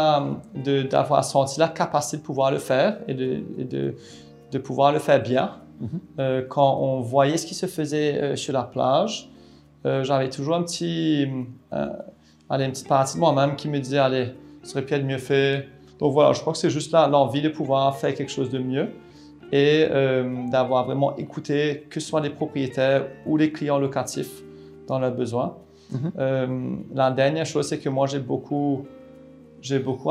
d'avoir senti la capacité de pouvoir le faire et de, pouvoir le faire bien. Mhm. Euh, quand on voyait ce qui se faisait sur la plage, j'avais toujours un petit, allez, une petite moi-même qui me disait, allez, ce serait peut-être mieux fait. Donc voilà, je crois que c'est juste là l'envie de pouvoir faire quelque chose de mieux et euh, d'avoir vraiment écouté que ce soit les propriétaires ou les clients locatifs dans leurs besoins. Mhm. Euh, la dernière chose, c'est que moi, j'ai beaucoup, j'ai beaucoup